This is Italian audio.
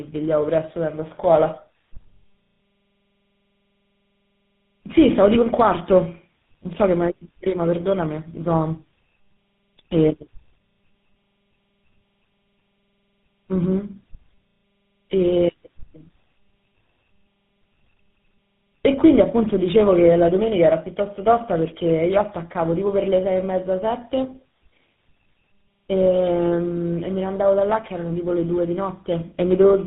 svegliavo presto per andare a scuola. Sì, stavo tipo in quarto. Non so che mai prima, perdonami. Insomma. E, mhm. E- e quindi appunto dicevo che la domenica era piuttosto tosta perché io attaccavo tipo per le sei e mezza, sette. Ehm, E, me ne andavo da là che erano tipo le due di notte e mi dovevo